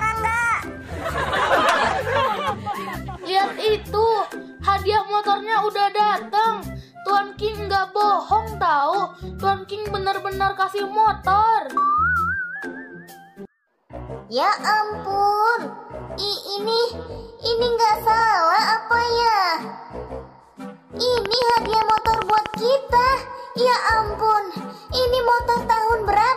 nggak? Lihat itu, hadiah motornya udah datang. Tuan King nggak bohong tahu. Tuan King benar-benar kasih motor. Ya ampun, I, ini ini nggak salah apa ya? Ini hadiah motor buat kita. Ya ampun, ini motor tahun berapa